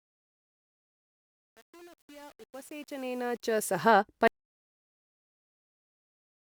सूपेन, लशुनस्य उपसेचनेन च सह